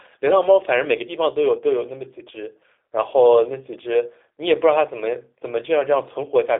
流浪猫反正每个地方都有都有那么几只，然后那几只你也不知道它怎么怎么这样这样存活下